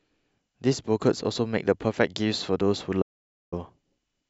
these bouquets also make the perfect gifts for those who love travel